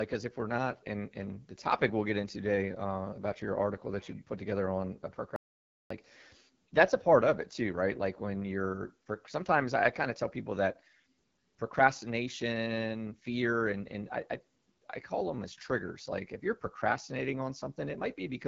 like as if we're not and and the topic we'll get into today uh, about your article that you put together on uh, procrastination like that's a part of it too right like when you're sometimes i kind of tell people that procrastination fear and and I, I i call them as triggers like if you're procrastinating on something it might be